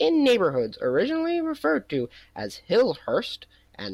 in the neighbourhoods originally referred to as Hillhurst and